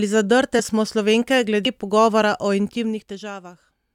ali zadrte smo Slovenke glede pogovora o intimnih težavah?